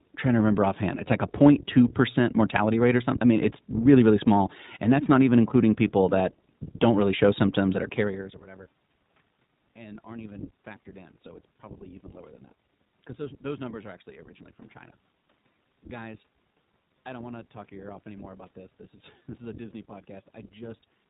trying to remember offhand. It's like a 0.2% mortality rate or something. I mean, it's really really small and that's not even including people that don't really show symptoms that are carriers or whatever and aren't even factored in. So it's probably even lower than that. Cuz those those numbers are actually originally from China. Guys, I don't want to talk your ear off anymore about this. This is this is a Disney podcast. I just